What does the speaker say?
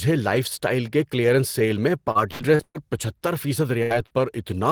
مجھے lifestyle کے clearance sale میں پارٹی ڈریس پر پچہتر فیصد رعایت پر اتنا